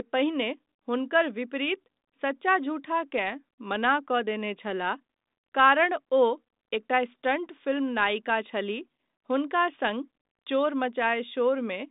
पहिने हुनकर विपरीत सच्चा झूठाकेँ मना कऽ देने छलाह कारण ओ एकटा 'स्टन्ट फिल्म नायिका' छलीह, हुनका सङ्ग चोर मचाये शोरमे